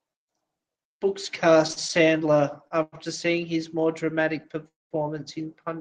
Brooks cast Sandler after seeing his more dramatic performance in